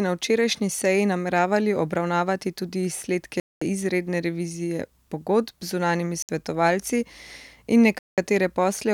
na včerajšnji seji nameravali obravnavati tudi izsledke izredne revizije pogodb z zunanjimi svetovalci in nekatere posle